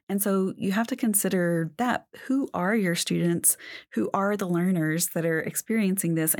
And so you have to consider that who are your students? Who are the learners that are experiencing this?